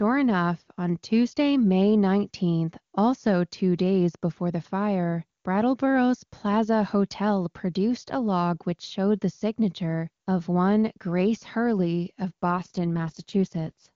sure enough, on Tuesday, May 19th, also two days before the fire, Brattleboro's Plaza Hotel produced a log which showed the signature of one Grace Hurley of Boston, Massachusetts.